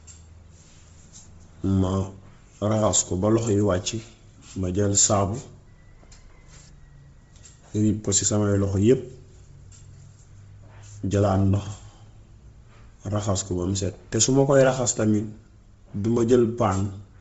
ma raxas ko ba loxo yi wàcc, ma jël saabu yuub ko ci samay loxo yépp, jëlaat ndox, raxas ko bam set, te su ma koy raxas tamit duma jël paan